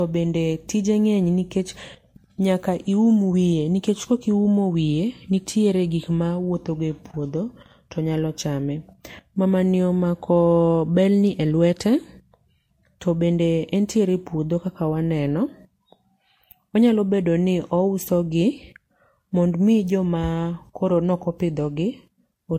bende tije ng'eny nikech nyaka ium wiye nikech ka ok iumo wiye, nitiere gik ma wuotho ga epuodho to nyalo chame. Mamani omako belni e lwete to bende entiere e puodho kaka waneno. Onyalo bedo ni ousogi mondo omi joma koro nokopidhogi